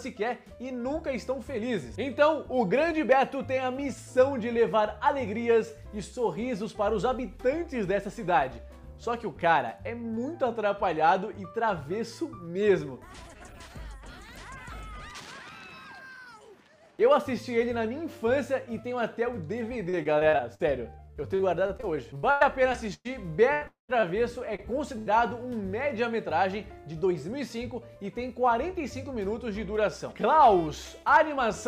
sequer e nunca estão felizes. Então, o Grande Beto tem a missão de levar alegrias e sorrisos para os habitantes dessa cidade. Só que o cara é muito atrapalhado e travesso mesmo. Eu assisti ele na minha infância e tenho até o DVD, galera, sério. Eu tenho guardado até hoje. Vale a pena assistir, Beto Travesso é considerado um média-metragem de 2005 e tem 45 minutos de duração. Klaus, animação